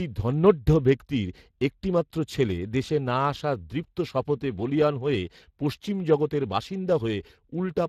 ধন্যঢ্য ব্যক্তির একটি মাত্র ছেলে দেশে না আসার দৃপ্ত শপথে বলীয়ান হয়ে পশ্চিম জগতের বাসিন্দা হয়ে